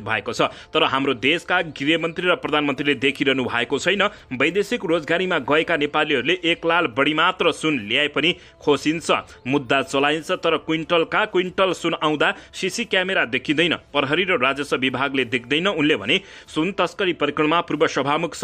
भएको छ तर हाम्रो देशका गृहमन्त्री र प्रधानमन्त्री प्रधानमन्त्रीले देखिरहनु भएको छैन वैदेशिक रोजगारीमा गएका नेपालीहरूले एक लाल बढी मात्र सुन ल्याए पनि खोसिन्छ मुद्दा चलाइन्छ तर क्विन्टलका क्विन्टल सुन आउँदा सिसी क्यामेरा देखिँदैन प्रहरी र राजस्व विभागले देख्दैन उनले भने सुन तस्करी प्रकरणमा पूर्व सभामुख